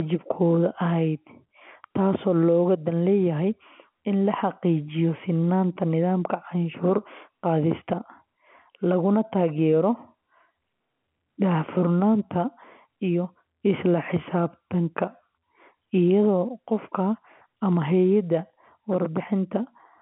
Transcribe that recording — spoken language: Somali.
waajibkooda ahayd, taasoo looga dan leeyahay in la xaqiijiyo sinnaanta nidaamka canshuur qaadista, laguna taageero daahfurnaanta iyo isla xisaabtanka, iyadoo qofka ama hay’adda warbixinta